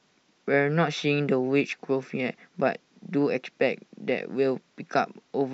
we're not seeing the wage growth yet but do expect that will pick up over